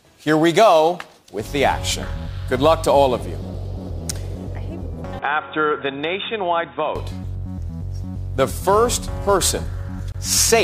Here we go with the action. Good luck to all of you. After the nationwide vote, the first person safe